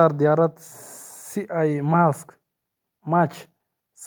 saaray diyaarad si ay mars